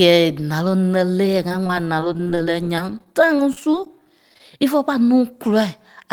kɛ́i nàloŋ lɛ́lɛɛi ŋa ŋ̀wɛli a nàloŋ lɛ́lɛɛi, ǹyaŋ tãi ŋí su ífe pâi núu kûlai